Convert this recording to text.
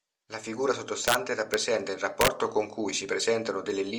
La figura sottostante rappresenta il rapporto con cui si presentano delle ellissi